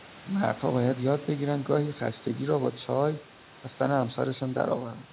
مرد ها باید یاد بگیرند گاهی خستگی را با چای از تن همسرشان درآورند